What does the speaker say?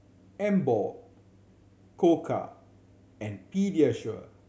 Emborg Koka and Pediasure